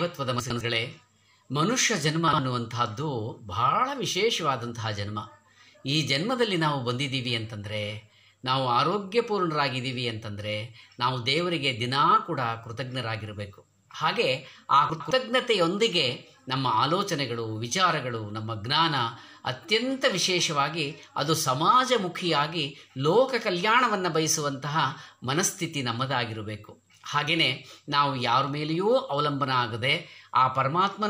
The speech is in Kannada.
ದೈವತ್ವದ ಮನಸ್ಸುಗಳೇ ಮನುಷ್ಯ ಜನ್ಮ ಅನ್ನುವಂಥದ್ದು ಬಹಳ ವಿಶೇಷವಾದಂತಹ ಜನ್ಮ ಈ ಜನ್ಮದಲ್ಲಿ ನಾವು ಬಂದಿದ್ದೀವಿ ಅಂತಂದರೆ ನಾವು ಆರೋಗ್ಯಪೂರ್ಣರಾಗಿದ್ದೀವಿ ಅಂತಂದರೆ ನಾವು ದೇವರಿಗೆ ದಿನಾ ಕೂಡ ಕೃತಜ್ಞರಾಗಿರಬೇಕು ಹಾಗೆ ಆ ಕೃತಜ್ಞತೆಯೊಂದಿಗೆ ನಮ್ಮ ಆಲೋಚನೆಗಳು ವಿಚಾರಗಳು ನಮ್ಮ ಜ್ಞಾನ ಅತ್ಯಂತ ವಿಶೇಷವಾಗಿ ಅದು ಸಮಾಜಮುಖಿಯಾಗಿ ಲೋಕ ಕಲ್ಯಾಣವನ್ನು ಬಯಸುವಂತಹ ಮನಸ್ಥಿತಿ ನಮ್ಮದಾಗಿರಬೇಕು ಹಾಗೆಯೇ ನಾವು ಯಾರ ಮೇಲೆಯೂ ಅವಲಂಬನ ಆಗದೆ ಆ ಪರಮಾತ್ಮನನ್ನೇ